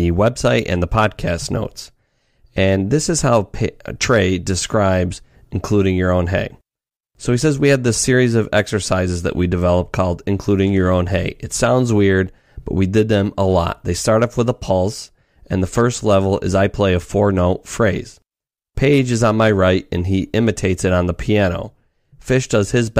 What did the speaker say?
the website and the podcast notes. And this is how Trey describes including your own hey. So he says we had this series of exercises that we developed called including your own hey. It sounds weird, but we did them a lot. They start off with a pulse, and the first level is I play a four note phrase. Page is on my right and he imitates it on the piano. Fish does his